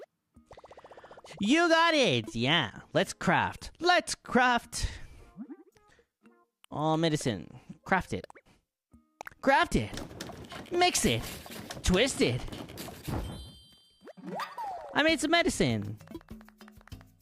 You got it! Yeah! Let's craft! Let's craft! All medicine. Craft it. Craft it! Mix it! Twist it! I made some medicine!